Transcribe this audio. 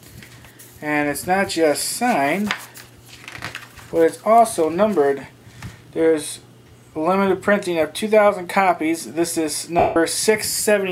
And it's not just signed, but it's also numbered. There's limited printing of 2,000 copies. This is number 677